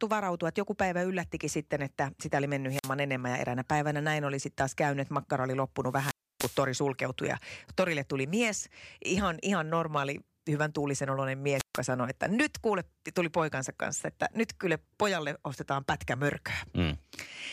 varautua, että joku päivä yllättikin sitten, että sitä oli mennyt enemmän. Ja eräänä päivänä näin oli sitten taas käynyt, että makkara oli loppunut tori sulkeutui. Ja torille tuli mies, ihan, ihan normaali hyvän tuulisen oloinen mies, sanoi, että nyt kuule, tuli poikansa kanssa, että nyt kyllä pojalle ostetaan pätkä mörköä. Mm.